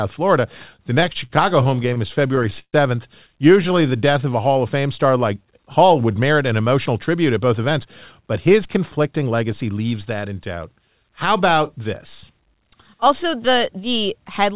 Florida. The next Chicago home game is February seventh. Usually, the death of a Hall of Fame star like Hull would merit an emotional tribute at both events, but his conflicting legacy leaves that in doubt. How about this? Also, the the